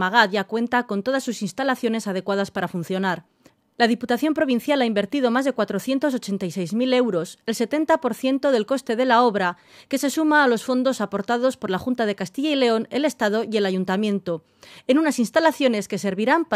Magad ya cuenta con todas sus instalaciones adecuadas para funcionar. La Diputación Provincial ha invertido más de 486.000 euros, el 70% del coste de la obra, que se suma a los fondos aportados por la Junta de Castilla y León, el Estado y el Ayuntamiento, en unas instalaciones que servirán para